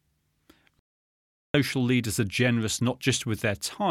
social leaders are generous not just with their time,